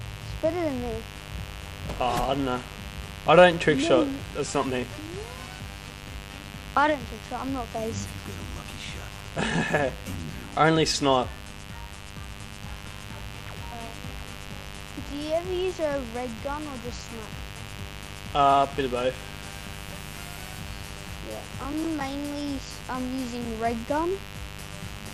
it's, better than me. Oh, I don't know. I don't trick no. shot. That's not me. I don't trick shot. I'm not face. you get a lucky shot. Only snipe. Uh, do you ever use a red gun or just snipes? Uh, bit of both. Yeah, I'm mainly I'm using red gun,